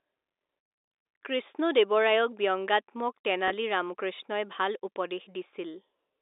কৃষ্ণদেৱৰায়ক ব্যংগাত্মক তেনালী ৰামকৃষ্ণই ভাল উপদেশ দিছিল।